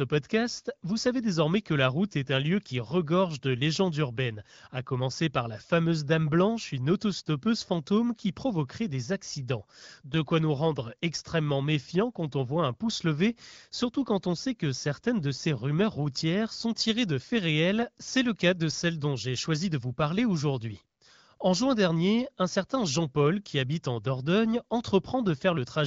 podcast, vous savez désormais que la route est un lieu qui regorge de légendes urbaines, à commencer par la fameuse Dame Blanche, une autostoppeuse fantôme qui provoquerait des accidents. De quoi nous rendre extrêmement méfiants quand on voit un pouce levé, surtout quand on sait que certaines de ces rumeurs routières sont tirées de faits réels, c'est le cas de celle dont j'ai choisi de vous parler aujourd'hui. En juin dernier, un certain Jean-Paul, qui habite en Dordogne, entreprend de faire le trajet